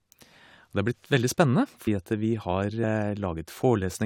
Det har blitt veldig spennede, fordi at vi har laget forelesninger.